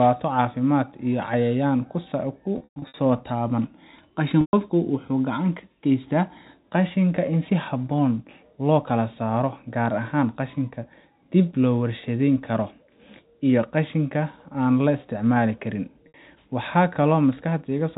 dhibaato caafimaad, iyo inay cayayaan ku soo bataan. Qashin qubku wuxuu gacan ka geystaa in qashinka si habboon loo kala saaro, gaar ahaan qashinka dib loo warshadeyn karo iyo qashinka aan la isticmaali karin. Waxaa kaloo maskaxda ku soo